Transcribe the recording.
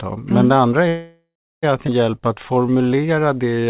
om. Men mm. det andra är att hjälp att formulera det